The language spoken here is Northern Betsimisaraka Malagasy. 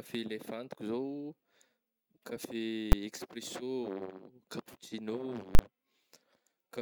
kafe le fantako zao, kafe ekspresô, kapotsino ô,